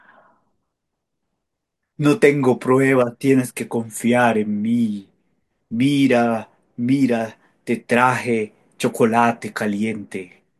No tengo pruebas, tienes que confiar en mí. Mira, mira, te traje chocolate caliente